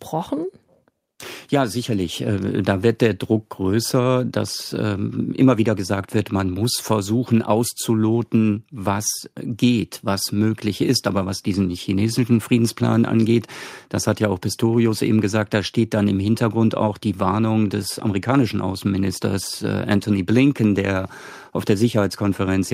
gesprochen? Ja, sicherlich. Äh, da wird der Druck größer, dass ähm, immer wieder gesagt wird, man muss versuchen auszuloten, was geht, was möglich ist. Aber was diesen chinesischen Friedensplan angeht, das hat ja auch Pistorius eben gesagt, da steht dann im Hintergrund auch die Warnung des amerikanischen Außenministers äh, Anthony Blinken, der auf der Sicherheitskonferenz